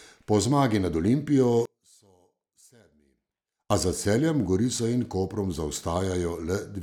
Po zmagi nad Olimpijo so sedmi, a za Celjem, Gorico in Koprom zaostajajo le